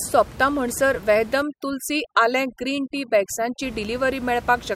सोंपता म्हणसर वहदम तुलसी आलें ग्रीन टी बॅग्सां ची डिलिव्हरी मेळपाक